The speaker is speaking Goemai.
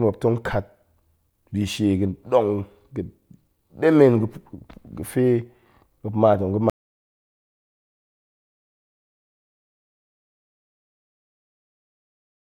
muop tong kat bishie ga̱ dong, ga̱ demen ga̱fe muop ma tong ga̱ man